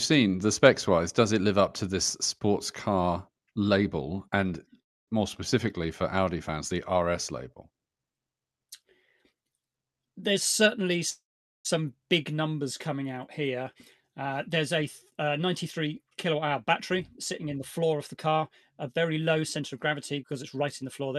seen, the specs wise, does it live up to this sports car label, and more specifically for Audi fans, the RS label? There's certainly some big numbers coming out here. Uh, there's a uh, 93 kilowatt hour battery sitting in the floor of the car, a very low center of gravity because it's right in the floor. They